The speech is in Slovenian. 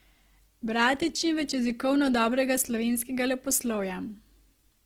Brati čimveč jezikovno dobrega slovenskega leposlovja.